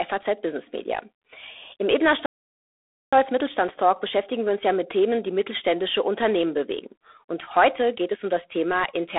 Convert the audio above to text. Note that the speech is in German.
FAZ Business Media. Im Ebner Stolz Mittelstandstalk beschäftigen wir uns ja mit Themen, die mittelständische Unternehmen bewegen. Und heute geht es um das Thema interne